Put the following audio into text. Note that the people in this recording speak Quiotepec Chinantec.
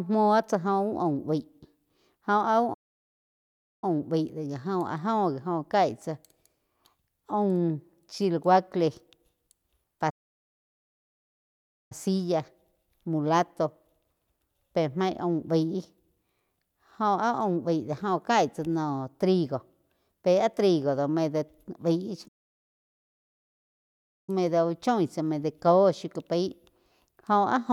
muo óh tsá úh aum baí jó áh úh aum baig gi doh joh áh go gi oh caig tsá aum chiuacle, pasilla, mulato pe maig aum baí jóh áh aum baí do jo kaig tsa no trigo pe áh trigo do medio baí shiu medio úh choin tsá medio cóh shiu ká pai. Jo áh